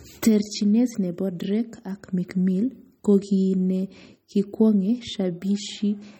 Terchinet nebo Drake ak Mikmill ko kigii ne kikwong'e shabikiek